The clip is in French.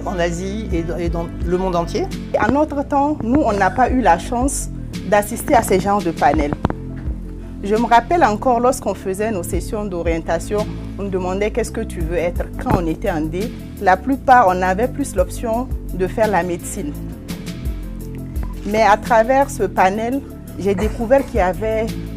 en Asie et dans, et dans le monde entier. À notre temps, nous, on n'a pas eu la chance d'assister à ces genres de panels. Je me rappelle encore lorsqu'on faisait nos sessions d'orientation, on me demandait qu'est-ce que tu veux être quand on était en D. La plupart, on avait plus l'option de faire la médecine. Mais à travers ce panel, j'ai découvert qu'il y avait